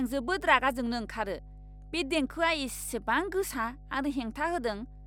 आं जोबोद रागा जोंनो ओंखारो, बे देंखोआ इसेबां गोसा आरो हेंथा होदों!